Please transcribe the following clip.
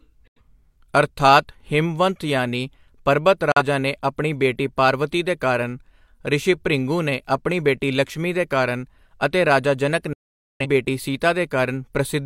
ਅਰਥਾਤ ਹਿਮਵੰਤ ਯਾਨੀ ਪਰਬਤ ਰਾਜਾ ਨੇ ਆਪਣੀ ਬੇਟੀ ਪਾਰਵਤੀ ਦੇ ਕਾਰਨ, ਰਿਸ਼ੀ ਭ੍ਰਿਗੂ ਨੇ ਆਪਣੀ ਬੇਟੀ ਲਕਸ਼ਮੀ ਦੇ ਕਾਰਨ ਅਤੇ ਰਾਜਾ ਜਨਕ ਨੇ ਬੇਟੀ ਸੀਤਾ ਦੇ ਕਾਰਨ ਪ੍ਰਸਿੱਧੀ